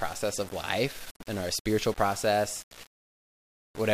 process of life, in our spiritual process, whatever